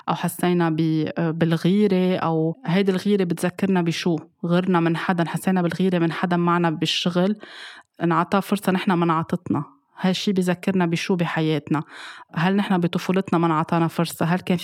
أو حسينا بالغيرة أو هيدي الغيرة بتذكرنا بشو غرنا من حدا حسينا بالغيرة من حدا معنا بالشغل انعطى فرصة نحن ما انعطتنا هالشي بذكرنا بشو بحياتنا هل نحن بطفولتنا ما انعطانا فرصة هل كان في